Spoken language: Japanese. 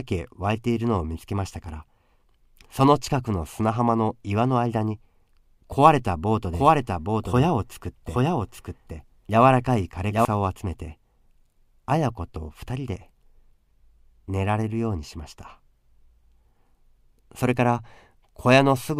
け湧いているのを見つけましたからその近くの砂浜の岩の間に壊れたボートで小屋を作って柔らかい枯れ草を集めて綾子と2人で寝られるようにしましたそれから小屋のす